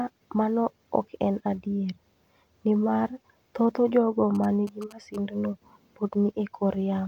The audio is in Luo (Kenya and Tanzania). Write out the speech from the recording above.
mano ok en adier, nimar thoth jogo ma nigi masindno pod ni e kor yamo.